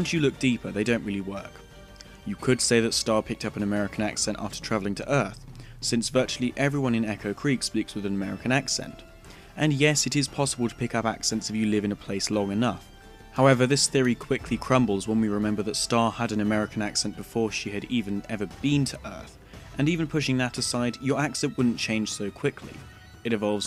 you look deeper, they don't really work. You could say that Star picked up an American accent after travelling to Earth, since virtually everyone in Echo Creek speaks with an American accent and yes, it is possible to pick up accents if you live in a place long enough. However, this theory quickly crumbles when we remember that Star had an American accent before she had even ever been to Earth, and even pushing that aside, your accent wouldn't change so quickly. It evolves